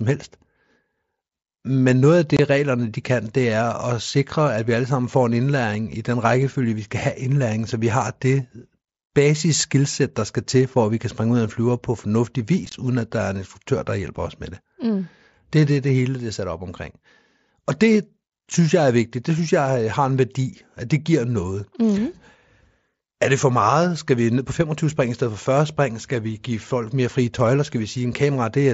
helst. Men noget af det, reglerne de kan, det er at sikre, at vi alle sammen får en indlæring i den rækkefølge, vi skal have indlæring, så vi har det basis skillset, der skal til, for at vi kan springe ud af en flyver på fornuftig vis, uden at der er en instruktør, der hjælper os med det. Mm. Det er det, det hele det er sat op omkring. Og det synes jeg er vigtigt. Det synes jeg øh, har en værdi, at det giver noget. Mm er det for meget? Skal vi ned på 25 spring i stedet for 40 spring? Skal vi give folk mere frie tøjler? Skal vi sige, at kamera det er